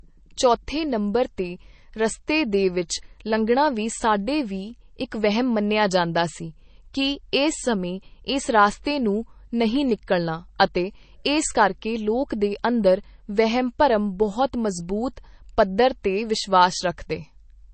ਚੌਥੇ ਨੰਬਰ 'ਤੇ ਰਸਤੇ ਦੇ ਵਿੱਚ ਲੰਘਣਾ ਵੀ ਸਾਡੇ ਵੀ ਇੱਕ ਵਹਿਮ ਮੰਨਿਆ ਜਾਂਦਾ ਸੀ ਕਿ ਇਸ ਸਮੇਂ ਇਸ ਰਸਤੇ ਨੂੰ ਨਹੀਂ ਨਿਕਲਣਾ ਅਤੇ ਇਸ ਕਰਕੇ ਲੋਕ ਦੇ ਅੰਦਰ ਵਹਿਮ ਭਰਮ ਬਹੁਤ ਮਜ਼ਬੂਤ ਪੱਧਰ 'ਤੇ ਵਿਸ਼ਵਾਸ ਰੱਖਦੇ